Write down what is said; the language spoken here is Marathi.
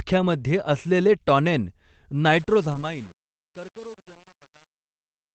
गुटख्यामध्ये असलेले टॉनेन, नायट्रोझामाईन कर्करोगजन्य पदार्थ निर्माण